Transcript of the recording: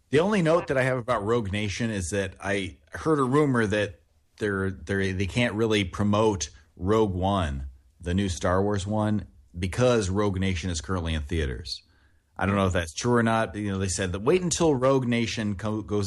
The only note that I have about Rogue Nation is that I heard a rumor that they're, they're they can't really promote Rogue One, the new Star Wars one, because Rogue Nation is currently in theaters. I don't know if that's true or not. But, you know, they said that wait until Rogue Nation co- goes